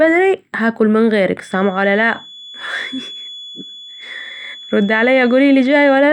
بدري هاكل من غيرك سامعه ولا لا، ردي عليا قوليلي جايه ولا